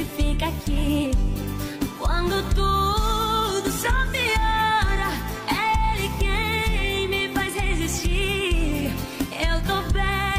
fica aqui. Quando tudo só piora, é ele quem me faz resistir. Eu tô bem,